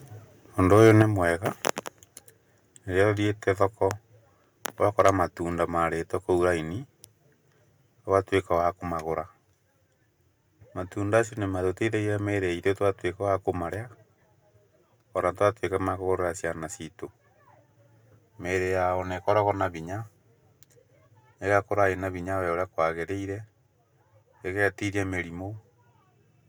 Ũndũ ũyũ nĩ mwega rĩrĩa ũthiĩte thoko ũgakora matunda marĩtwo kũu raini ũgatuĩka wa kũmagura. Matunda nĩ matũteithagia mĩrĩ itũ twatuĩka wa kũmarĩa ona twatuĩka ma kũgũrira ciana citũ, mĩrĩ yao nĩ ĩkoragwo na binya ĩgakũra ĩna binya we ũrĩa kwagĩrĩire ĩgetiria mĩrimũ